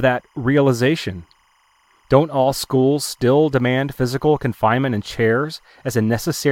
that realization? Don't all schools still demand physical confinement and chairs as a necessary